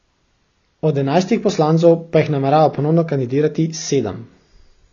Od enajstih poslancev pa jih namerava ponovno kandidirati sedem.